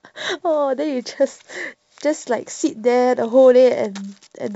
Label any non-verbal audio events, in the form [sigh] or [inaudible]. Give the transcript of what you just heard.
[noise] oh then you just just like sit there the whole day and and